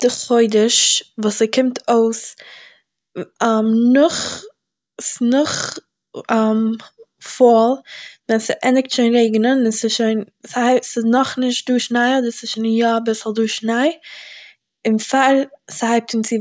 דער חודש וואס ס'קומט אויס נאך- ס'נאך פואל ווען ס'ענדיגט שוין רעגענען און ס'איז שוין, ס'איז נאכנישט דא שניי אדער ס'איז שוין דא יא אביסל שניי, און פאר ס'הייבט אן צו